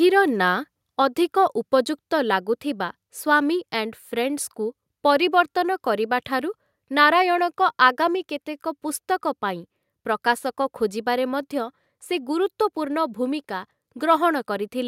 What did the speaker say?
ନାଁ, ଅଧିକ ଉପଯୁକ୍ତ ଲାଗୁଥିବା 'ସ୍ୱାମୀ ଆଣ୍ଡ୍‌ ଫ୍ରେଣ୍ଡସ୍‌'କୁ ପରିବର୍ତ୍ତନ କରିବା ଠାରୁ ନାରାୟଣଙ୍କ ଆଗାମୀ କେତେକ ପୁସ୍ତକ ପାଇଁ ପ୍ରକାଶକ ଖୋଜିବାରେ ମଧ୍ୟ ସେ ଗୁରୁତ୍ୱପୂର୍ଣ୍ଣ ଭୂମିକା ଗ୍ରହଣ କରିଥିଲେ